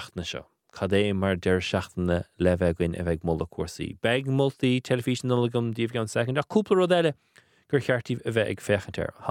seachna seo. Cadé mar deir seachtainna le bheithgain a bheith mla cuasaí. Beg moltúltaí telefís nulagam díobh gan second a cúpla ru eile gur cheartíh a bheith ag fechanteir. Tá